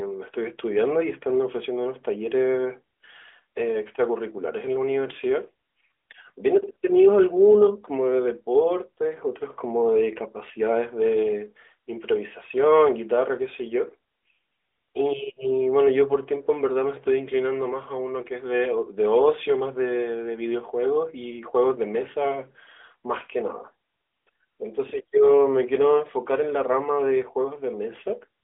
estoy estudiando y están ofreciendo unos talleres eh, extracurriculares en la universidad. Bien entretenidos algunos, como de deportes, otros como de capacidades de improvisación, guitarra, qué sé yo. Y, y, bueno, yo por tiempo en verdad me estoy inclinando más a uno que es de, o- de ocio, más de, de videojuegos y juegos de mesa más que nada. Entonces yo me quiero enfocar en la rama de juegos de mesa.